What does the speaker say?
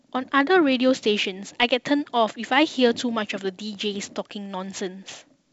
on other radio stations I get turned off if I hear too much of the deejays talking nonsense